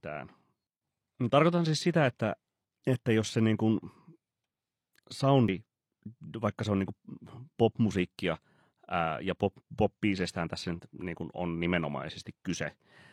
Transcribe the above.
mitään. No, tarkoitan siis sitä, että, että jos se niin kuin soundi, vaikka se on niin kuin popmusiikkia ää, ja pop, pop tässä niin kuin on nimenomaisesti kyse,